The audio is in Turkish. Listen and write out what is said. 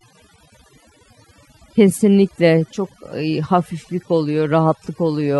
Kesinlikle çok e, hafiflik oluyor, rahatlık oluyor.